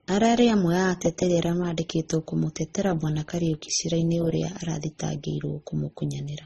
ararĩ amwe a ateterĩ arĩa marandĩkĩtwo kũmũtetera Bwana Karĩuki cĩraĩnĩ ũrĩa arathĩrangĩrwo gũkũnyanĩra